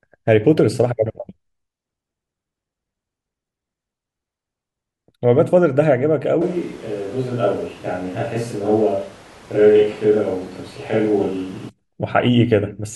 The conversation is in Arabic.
هاري بوتر الصراحه هو باد فاذر ده هيعجبك قوي آه، الجزء الاول يعني هتحس ان هو رايق كده والتمثيل حلو وال... وحقيقي كده بس